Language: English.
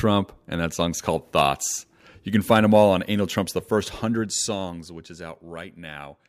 Trump. And that song's called Thoughts. You can find them all on Anal Trump's The First 100 Songs, which is out right now.